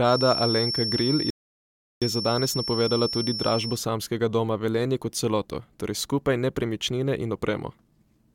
Vegrada Alenka Gril je za danes napovedala tudi dražbo samskega doma Velenje kot celoto, torej skupaj nepremičnine in opremo.